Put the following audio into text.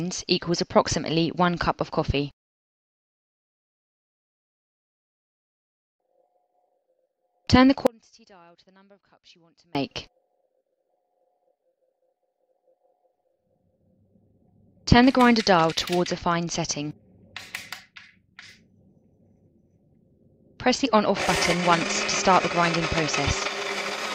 equals approximately one cup of coffee. Turn the quantity make. Turn the grinder dial towards a fine setting. Press the on-off button once to start the grinding process.